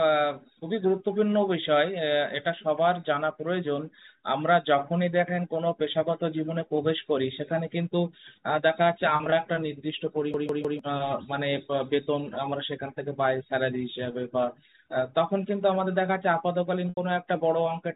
আহ, খুবই গুরুত্বপূর্ণ বিষয় আহ, এটা সবার জানা প্রয়োজন আমরা যখনই দেখেন কোনো পেশাগত জীবনে প্রবেশ করি সেখানে কিন্তু আহ, দেখা যাচ্ছে আমরা একটা নির্দিষ্ট পরিমাণ আহ, মানে আহ, বেতন আমরা সেখান থেকে পাই স্যালারি হিসাবে বা আহ, তখন কিন্তু আমাদের দেখা যাচ্ছে আপাতকালীন কোনো একটা বড় অঙ্কের